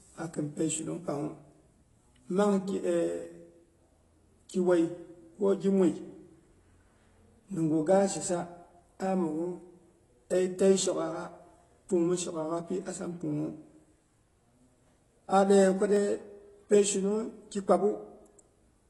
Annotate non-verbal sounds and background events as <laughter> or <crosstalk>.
akinpei shinung pangnwu, mang ki <hesitation> mang ki wuei, kogi mui ningu gaa shisa ahmuk eitei shokgaagha pungni shok gaagha piasam pung. A deiya kodi pei shinung ki kpabu,